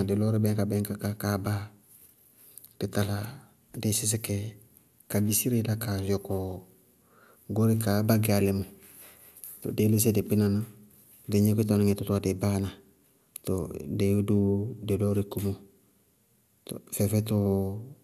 dɩ lɔɔrɩ bɛñks-bɛñka ká kaa ba. Dí taláa, díí sísí kɛ, ka bisireé la kaa yɔkɔ goóre kaá bá gɛyá límɔ, tɔɔ díí lísí dɩ kpínaná, dɩ gníkítɔníŋɛ tɔɔ dɩɩ báana, tɔɔ díí dʋ dɩ lɔɔrɩ kumóo, fɛfɛtɔɔ